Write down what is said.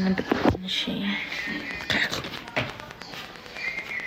انا نبدل شي